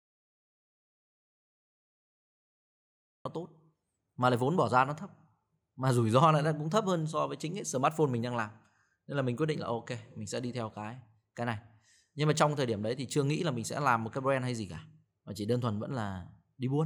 nó tốt mà lại vốn bỏ ra nó thấp mà rủi ro lại cũng thấp hơn so với chính cái smartphone mình đang làm nên là mình quyết định là ok mình sẽ đi theo cái cái này nhưng mà trong thời điểm đấy thì chưa nghĩ là mình sẽ làm một cái brand hay gì cả mà chỉ đơn thuần vẫn là đi